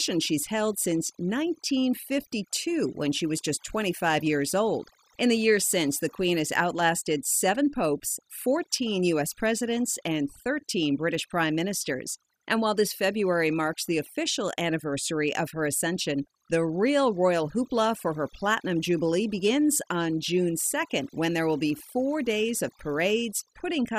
she's held since 1952 when she was just 25 years old. In the years since, the Queen has outlasted seven popes, 14 U.S. presidents, and 13 British prime ministers. And while this February marks the official anniversary of her ascension, the real royal hoopla for her Platinum Jubilee begins on June 2nd when there will be four days of parades, pudding